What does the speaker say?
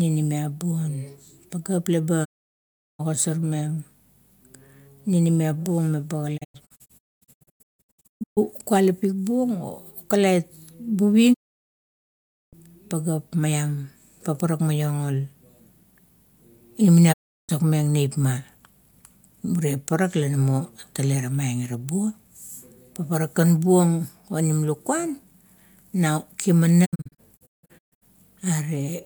Ninimiap buong, pageap laba ogasormeng ninimiap buong meba kalait buy kualapit buong or kalait buving pageap maiam, paparak maiong o inamaniap pasokmeng neipma, ure paparak la namo tale temaieng ira buo paparak bung kan onim lukuan na kimanam rare